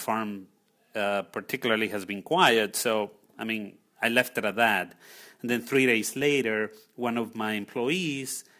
farm, uh, particularly, has been quiet. So, I mean, I left it at that. And then three days later, one of my employees